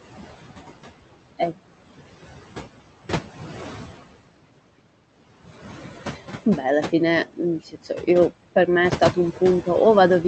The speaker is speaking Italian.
Eh, beh, alla fine, nel senso, io per me è stato un punto o vado a